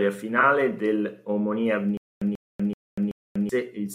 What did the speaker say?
finale del Omonia il